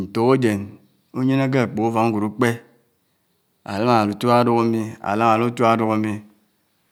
ntòk áyèn unyènèkè ákpògò ufòk nwèd ukpè, álá m átuá áluk umi, àlà m ádu tuá duk umi,